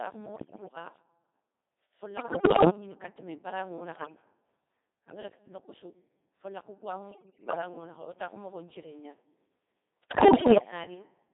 takhou mokhoni kou kha, folakhouwa nŋougnini kati mé, bara nŋo nakha ŋa, angadaga nokhoussou falakhouwa nŋwougninimé bara nŋo, o takhou mokho nthiré gnani, khar djingana ri,